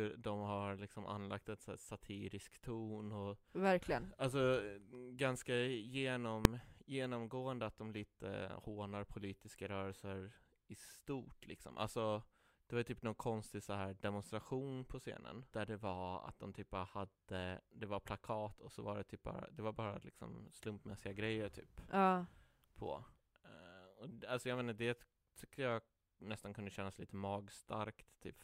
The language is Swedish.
de har liksom anlagt ett så satirisk ton och Verkligen Alltså ganska genom, genomgående att de lite hånar politiska rörelser i stort liksom Alltså det var typ någon konstig så här demonstration på scenen där det var att de typ bara hade, det var plakat och så var det typ bara, det var bara liksom slumpmässiga grejer typ Ja På uh, Alltså jag menar det tycker jag nästan kunde kännas lite magstarkt, typ, för